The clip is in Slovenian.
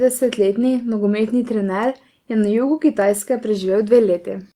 nogometni trener je na jugu Kitajske preživel dve leti.